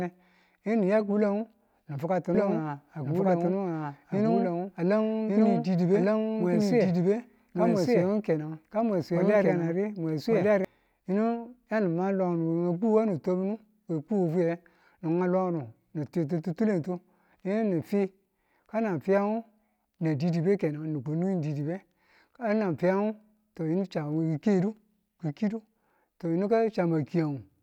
yinu ni ya kuwulangu ni fakatunuwe nga a kuwulangu yinu a lam ki̱ni didibenu mwe a swiyen, ka mwe a swiyang kenan kwali a rigan a ri mwe swaye yinu yanu ngau lwangangu we kuu yanu twangdu we kuu wufwiye ni nga lwangu ni twitulitu yinu nifi kan nang na fiyan nan didibe kenan ni kuni didibe kan ngu na fiyan to yinu chambu ki kiyedu ki̱kidu to yinu chambu kiyan